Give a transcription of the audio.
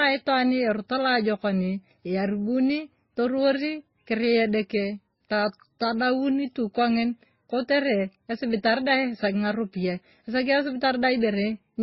itwan erot aloojokon eyarubuni turuworii kiria edekee todowiin tu kong'iin kiteree esibitar dae esakai ng'airopiyae esakii esibitar dae iboree